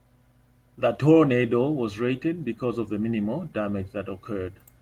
The tornado was rated because of the minimal damage that occurred.